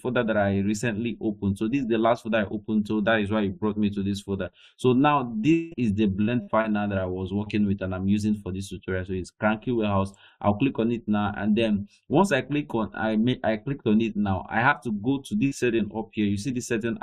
folder that I recently opened. So this is the last folder I opened. So that is why it brought me to this folder. So now this is the blend file now that I was working with and I'm using for this tutorial. So it's Cranky Warehouse. I'll click on it now. And then once I click on, I made, I clicked on it now. I have to go to this setting up here. You see the setting